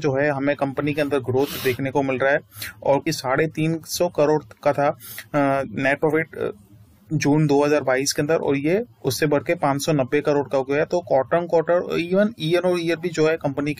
जो है हमें कंपनी के अंदर ग्रोथ देखने को मिल रहा है और ये साढ़े तीन सौ करोड़ का था नेट प्रॉफिट जून 2022 के अंदर और ये उससे बढ़ के नब्बे करोड़ का हो गया तो quarter on quarter even year और ईयर भी जो है कंपनी